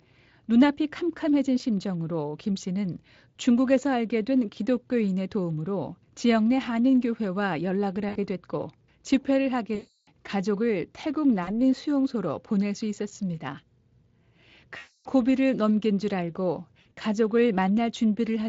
눈앞이 캄캄해진 심정으로 김 씨는 중국에서 알게 된 기독교인의 도움으로 지역 내 한인교회와 연락을 하게 됐고 집회를 하게 가족을 태국 난민 수용소로 보낼 수 있었습니다. 고비를 넘긴 줄 알고 가족을 만날 준비를